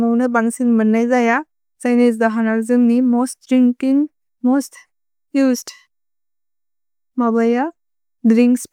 न बन्सिन् बने नए जये। सै निजहन् औ जेम्नि मोस्त् द्रिन्किन्ग्, मोस्त् उसेद्। मबैय द्रिन्क्स्